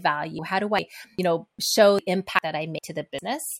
value how do i you know show the impact that I make to the business.